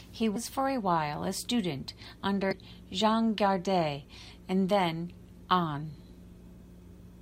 He was for a while a student under Jean Girardet, and then, on.